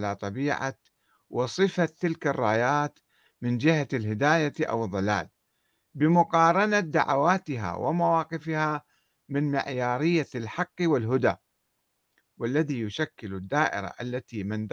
على طبيعة وصفة تلك الرايات من جهة الهداية أو الضلال بمقارنة دعواتها ومواقفها من معيارية الحق والهدى والذي يشكل الدائرة التي من